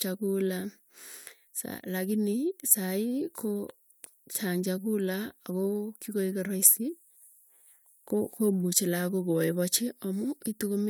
chakula, sa lakini sai ko chang chakula ako kikoek raisi, ko komuchi lagook kopaipachi amu tukomii